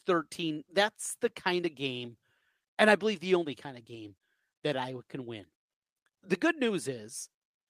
13. That's the kind of game, and I believe the only kind of game that Iowa can win. The good news is,